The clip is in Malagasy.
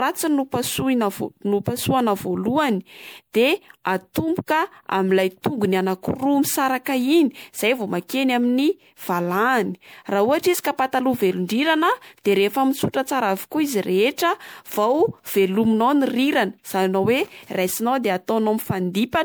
ratsiny no pasohina pasohana voalohany de atomboka amin'ilay tongony anaky roa misaraka iny zay vao makeny amin'ny valahany, raha ohatra izy ka pataloha velon-drirana de rehefa mitsotra tsara avokoa izy rehetra vao velominao ny riranay, izany hoe raisinao de ataonao mifandipatra